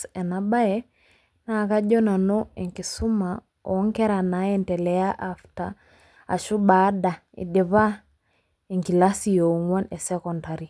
ena bae naa kajo nanu enkisuma oonkera naayentelea after ashu baada idipa enkilasi eenkuan esekondari,